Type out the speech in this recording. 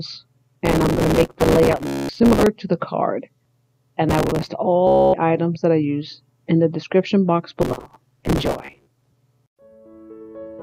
and I'm going to make the layout similar to the card. And I will list all items that I use in the description box below. Enjoy.